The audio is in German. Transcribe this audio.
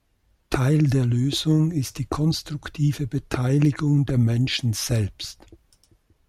Teil der Lösung ist die konstruktive Beteiligung der Menschen selbst.